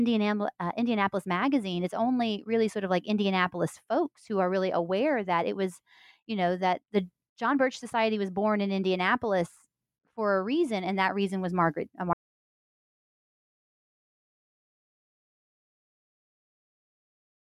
Indianam- uh, Indianapolis Magazine. It's only really sort of like Indianapolis folks who are really aware that it was, you know, that the John Birch Society was born in Indianapolis for a reason, and that reason was Margaret uh, Marguerite